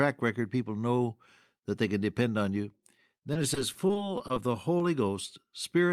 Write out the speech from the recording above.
track record, people know that they can depend on you. Then it says, full of the Holy Ghost, spirit